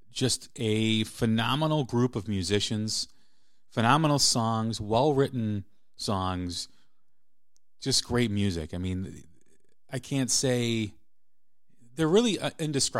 Just a phenomenal group of musicians phenomenal songs, well written songs, just great music. I mean, I can't say they're really uh, indescribable.